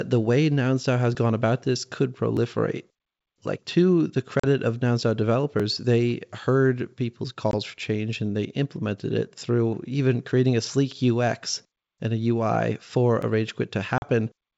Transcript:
the way NounsDAO has gone about this could proliferate. Like to the credit of NounsDAO developers, they heard people's calls for change and they implemented it through even creating a sleek UX and a UI for a rage quit to happen.